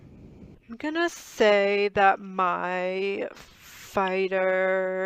I'm gonna say that my fighter